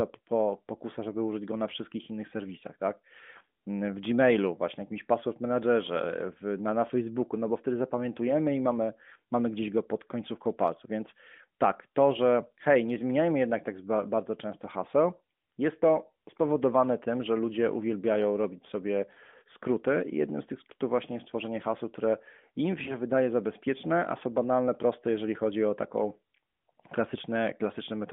pokusa, żeby użyć go na wszystkich innych serwisach, tak? w Gmailu, właśnie jakimś password managerze, w, na, na Facebooku, no bo wtedy zapamiętujemy i mamy, mamy gdzieś go pod końcówką palców. Więc tak, to, że hej, nie zmieniajmy jednak tak bardzo często haseł, jest to spowodowane tym, że ludzie uwielbiają robić sobie skróty i jednym z tych skrótów właśnie jest stworzenie haseł, które im się wydaje za bezpieczne, a są banalne, proste, jeżeli chodzi o taką klasyczne, klasyczne metody